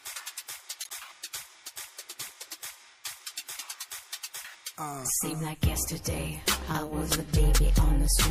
Uh, Seemed uh. like yesterday, I was a baby on the street.